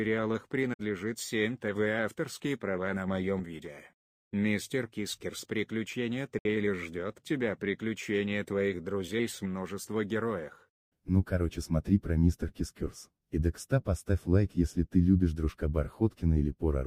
сериалах принадлежит 7ТВ авторские права на моем видео. Мистер Кискерс «Приключения трейлер» ждет тебя «Приключения твоих друзей» с множество героях. Ну короче смотри про мистер Кискерс. И декста поставь лайк если ты любишь дружка Бархоткина или Пораро